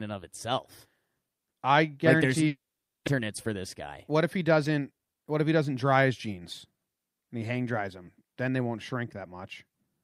and of itself. I guarantee. Like there's alternates for this guy. What if he doesn't? What if he doesn't dry his jeans, and he hang dries them? Then they won't shrink that much.